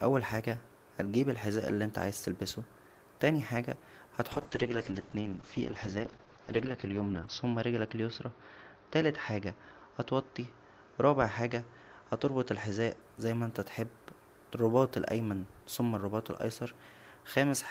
اول حاجه هتجيب الحذاء اللى انت عاوز تلبسه تانى حاجه هتحط رجلك الاتنين فى الحذاء رجلك اليمنى ثم رجلك اليسرى تالت حاجه هتوطى رابع حاجه هتربط الحذاء زى ما انت تحب الرباط الايمن ثم الرباط الايسر خامس